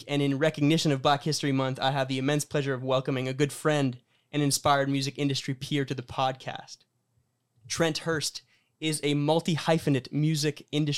and in recognition of Black History Month, I have the immense pleasure of welcoming a good friend and inspired music industry peer to the podcast. Trent Hurst is a multi hyphenate music industry